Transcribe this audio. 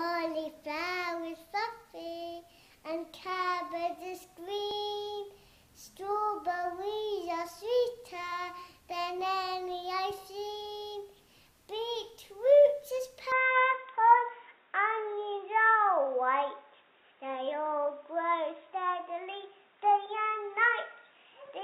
cauliflower is fluffy and cabbage is green. Strawberries are sweeter than any I've seen. Beetroot is purple, onions are white. They all grow